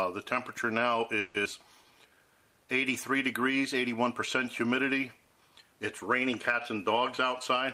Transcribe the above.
the temperature now is 83 degrees, 81% humidity. It's raining cats and dogs outside.